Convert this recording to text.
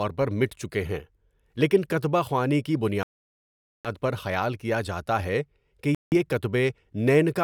پر مٹ چکے ہیں لیکن کتبہ خوانی کی بنیاد پر خیال کیا جاتا ہے کہ یہ کتبے نیَنکا